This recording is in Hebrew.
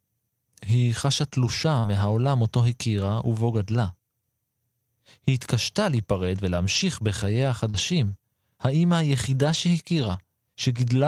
היא חשה תלושה מהעולם אותו הכירה ובו גדלה. היא התקשתה להיפרד ולהמשיך בחייה החדשים. האימא היחידה שהכירה, שגידלה